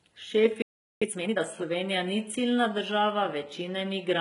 Šefic meni, da Slovenija ni ciljna država večine